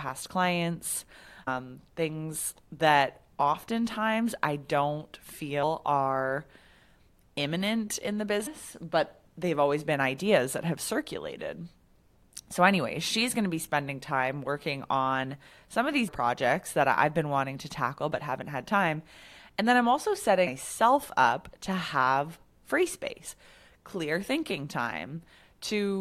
past clients, um, things that oftentimes I don't feel are imminent in the business, but they've always been ideas that have circulated. So, anyway, she's going to be spending time working on some of these projects that I've been wanting to tackle but haven't had time. And then I'm also setting myself up to have free space clear thinking time to